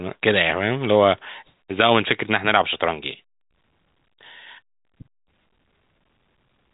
ن- كده يعني فاهم اللي هو زهقوا من فكره ان احنا نلعب شطرنج يعني